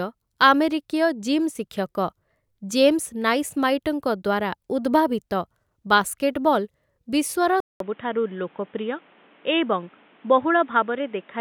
ଆମେରିକୀୟ ଜିମ୍ ଶିକ୍ଷକ James Naismith ଙ୍କ ଦ୍ୱାରା ଉଦ୍ଭାବିତ, ବାସ୍କେଟବଲ୍ ବିଶ୍ୱର ସବୁଠାରୁ ଲୋକପ୍ରିୟ ଏବଂ ବହୁଳ ଭାବରେ